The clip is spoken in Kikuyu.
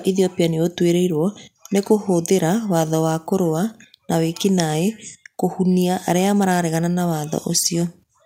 Ethiopia nĩ ũtuĩrĩirio nĩ kũhũthĩra watho wa kũrũa nawĩki-naĩ kũhũnia arĩa mareganaga na watho ũcio.